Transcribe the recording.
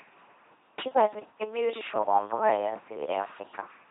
Tipat e biotisho oompuka e asili e Afrika.